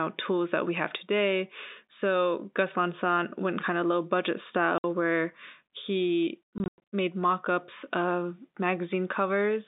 know tools that we have today. So Gus Van Sant went kind of low budget style where he m- made mock-ups of magazine covers